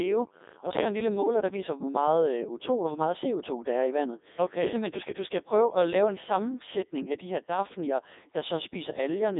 leve. Okay. Og så er der en lille måler, der viser, hvor meget øh, O2 og hvor meget CO2 der er i vandet. Okay. Så simpelthen, du skal, du skal prøve at lave en sammensætning af de her dafnier, der så spiser algerne,